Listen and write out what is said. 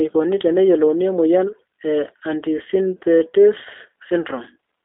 eikoni teneyiolouni emoyian e antisynthetase syndrome?